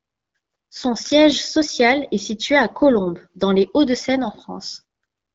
Son siège social est situé à Colombes, dans les Hauts-de-Seine en France.